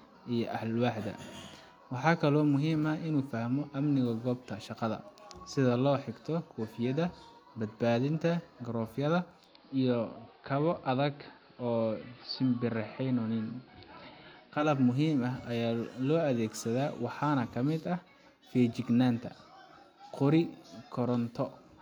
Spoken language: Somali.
iyo alwaaxa. Waxaa kaloo muhiim ah in uu fahmo amniga goobta shaqada sida loo xirto koofiyadda badbaadada, galoofyada, iyo kabo adag oo aan simbiriirixanayn. Qalab muhiim ah oo loo adeegsado waxaa ka mid ah: feejignaan, qori koronto